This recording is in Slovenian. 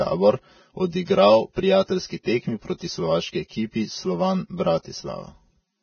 Tabor odigral prijateljski tekmi proti slovaški ekipi Slovan Bratislava.